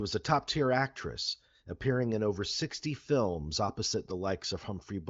was a top tier actress, appearing in over 60 films opposite the likes of Humphrey